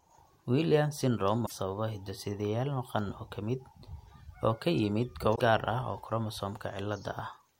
Williams syndrome sababa hiddo-sideyaal maqan oo ka yimid gobol gaar ah oo koromosoomka ciladaha ah.